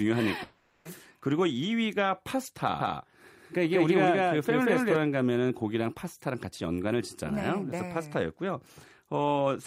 중요하니까. 그리고 2위가 파스타. 그러니까 이게 우리가 그 패밀리 레스토랑 가면은 고기랑 파스타랑 같이 연관을 짓잖아요. 네, 그래서 네. 파스타였고요. 어,